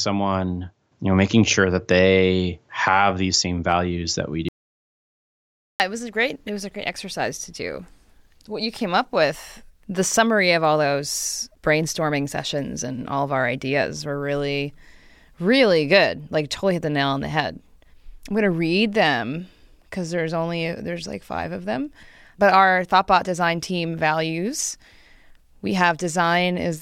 someone you know making sure that they have these same values that we do it was a great it was a great exercise to do what you came up with. The summary of all those brainstorming sessions and all of our ideas were really, really good. Like totally hit the nail on the head. I'm gonna read them because there's only there's like five of them. But our Thoughtbot design team values. We have design is